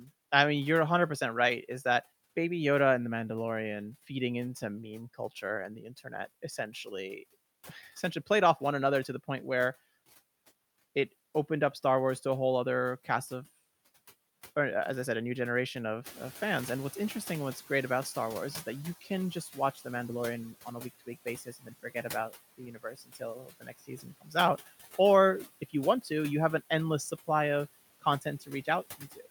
i mean you're 100% right is that Baby Yoda and the Mandalorian feeding into meme culture and the internet essentially essentially played off one another to the point where it opened up Star Wars to a whole other cast of or uh, as I said, a new generation of, of fans. And what's interesting, what's great about Star Wars is that you can just watch The Mandalorian on a week to week basis and then forget about the universe until the next season comes out. Or if you want to, you have an endless supply of content to reach out into.